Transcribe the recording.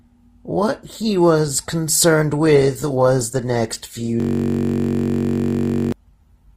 What he was concerned with was the next few